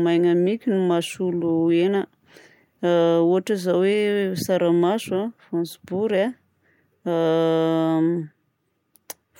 voamaina minty no mahasolo hena. A ohatra izao hoe tsaramaso a, voanjobory a, a